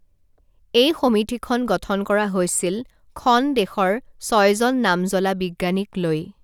এই সমিতিখন গঠন কৰা হৈছিল খন দেশৰ ছয়জন নামজ্বলা বিজ্ঞানীক লৈ